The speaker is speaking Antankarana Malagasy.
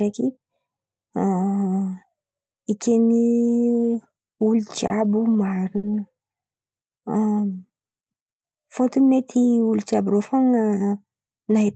ndraiky ekeny olo jiàby io marina fôtony mety olo jiàby rô fôn̈a nahita